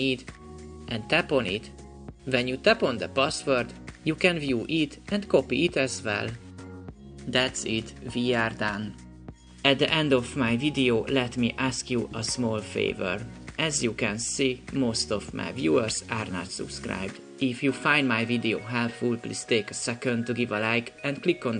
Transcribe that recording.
need and tap on it. When you tap on the password, you can view it and copy it as well. That's it, we are done. At the end of my video, let me ask you a small favor. As you can see, most of my viewers are not subscribed. If you find my video helpful, please take a second to give a like and click on